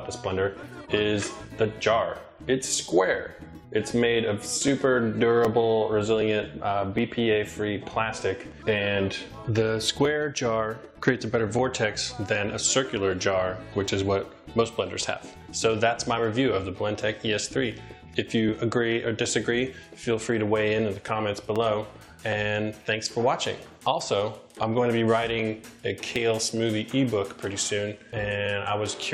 this blender is the jar. It's square. It's made of super durable, resilient, uh, BPA-free plastic, and the square jar creates a better vortex than a circular jar, which is what most blenders have. So that's my review of the Blendtec ES3. If you agree or disagree, feel free to weigh in in the comments below. And thanks for watching. Also, I'm going to be writing a kale smoothie ebook pretty soon. And I was